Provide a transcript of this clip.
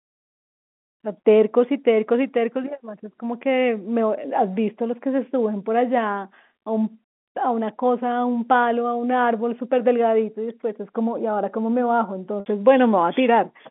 O sea, tercos y tercos y tercos, y además es como que me, has visto los que se suben por allá a un, a una cosa, a un palo, a un árbol súper delgadito, y después es como, ¿y ahora cómo me bajo? Entonces, bueno, me voy a tirar,